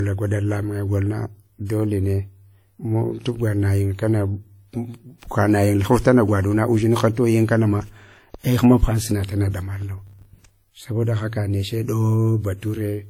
gwaɗa lamunge golna dolene, mu tubga nauyinkana hanayin luhaf tana gwaɗuna udʒinha toyin kanama ei hmab hang suna tana ɗamalnau. Saboda haka neche ɗau bature